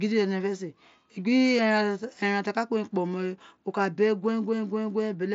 gidijẹ owun aghan fẹ sé biri ẹran ti a ka kpé wun kpomo wé wo ka bu